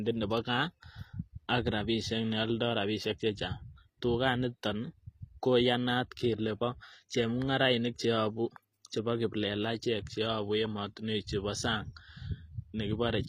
nebo gaa ak rabishek neoldo rabishek che chang. Tukan niton koyanat kele bo chemungaraini cheyobu chebo kiplelachek cheyobu emotinwek chebo sany nekibore